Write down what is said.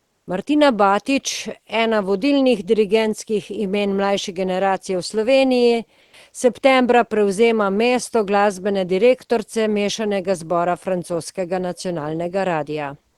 Martina Batič, eno vodilnih dirigentskih imen mlajše generacije v Sloveniji, septembra prevzema mesto glasbene direktorice mešanega zbora francoskega nacionalnega radia.